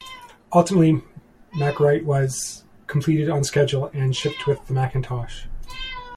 Ultimately, MacWrite was completed on schedule and shipped with the Macintosh.